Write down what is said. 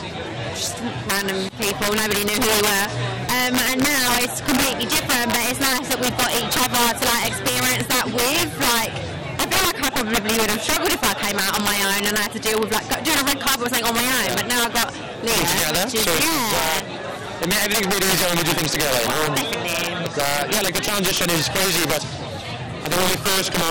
just random people. Nobody knew who we were. Um, and now it's completely different, but it's nice that we've got each other to like experience that with. Like, I feel like I probably would have struggled if I came out on my own and I had to deal with like doing a red carpet or something on my own. But now I've got Liam, do it together. Is, so uh, yeah. uh, everything's made easier when we do things together, you know. And, Definitely. But, uh, yeah, like the transition is crazy, but I think when we first come